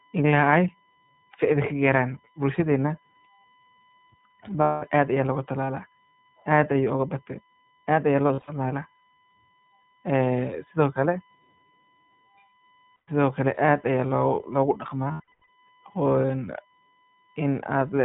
talinayaa in la